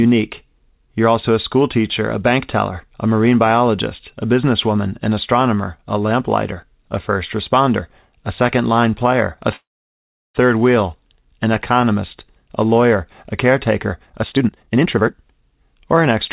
unique. You're also a school teacher, a bank teller, a marine biologist, a businesswoman, an astronomer, a lamplighter, a first responder, a second line player, a third wheel, an economist, a lawyer, a caretaker, a student, an introvert or an